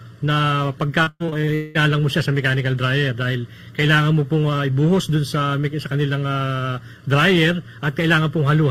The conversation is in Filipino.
na pagka po eh, isinalang mo siya sa mechanical dryer dahil kailangan mo pong uh, ibuhos dun sa, sa kanilang uh, dryer at kailangan pong